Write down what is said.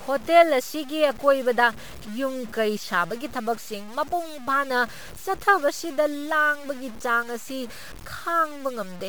Hotel ꯑꯁꯤꯒꯤ ꯑꯀꯣꯏꯕꯗ ꯌꯨꯝ ꯀꯩ ꯁꯥꯕꯒꯤ ꯊꯕꯛꯁꯤꯡ ꯃꯄꯨꯡ ꯐꯥꯅ ꯆꯠꯊꯕꯁꯤꯗ ꯂꯥꯡꯕꯒꯤ ꯆꯥꯡ ꯑꯁꯤ ꯈꯥꯡꯕ ꯉꯝꯗꯦ꯫